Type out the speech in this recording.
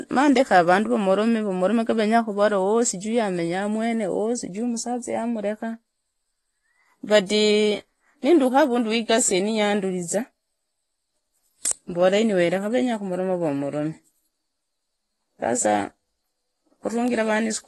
mandhekha vandu ramorome ramarome vegenyaa khumoroma ooh sijuia mwene, ooh sijui musaza yamurekhaa, but nindukhaa arundu wa igasi yeniyi yanduriza mbora anyway rekha vunya khumoroma vamorome, sasa khurungira vana ischool